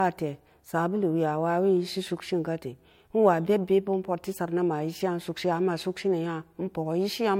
tee sabolo wee a wawe isi soksen ka tee e wa beeb bee boo e ma fottee saren nan isee'an